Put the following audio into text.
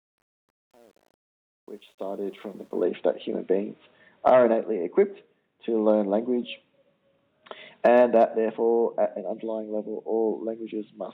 generative paradigm, which started from the belief that human beings are innately equipped to learn language, and that therefore, at an underlying level, all languages must